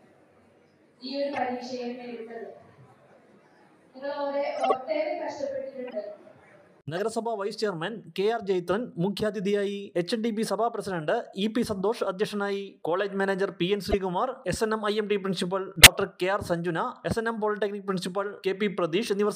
ഈ ഒരു പരീക്ഷയെ നേരിട്ടത് നിങ്ങൾ ഓരോ ഒട്ടേറെ കഷ്ടപ്പെട്ടിട്ടുണ്ട് നഗരസഭാ vice chairman K R Jaithran മുഖ്യാതിഥിയായി H N D B Sabha president E P Santhosh അധ്യക്ഷനായി college manager P N Sreekumar S N M I M D principal doctor K R Sanjuna S N M polytechnic principal K P Pratheesh എന്നിവർ